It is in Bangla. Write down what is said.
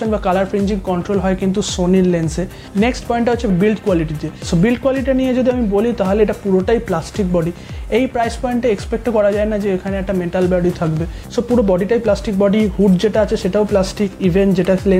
বা কালার ফ্রিঞ্জিং কন্ট্রোল হয় কিন্তু সোনির লেন্সে নেক্সট পয়েন্টটা হচ্ছে বিল্ড কোয়ালিটিতে সো বিল্ড কোয়ালিটি নিয়ে যদি আমি বলি তাহলে এটা পুরোটাই প্লাস্টিক বডি এই প্রাইস পয়েন্টে এক্সপেক্ট করা যায় না যে এখানে একটা মেটাল বডি থাকবে সো পুরো বডিটাই প্লাস্টিক বডি হুড যেটা আছে সেটাও প্লাস্টিক ইভেন যেটা লেন্স